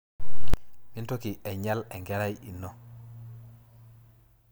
Mintoki ainyal enkerai ino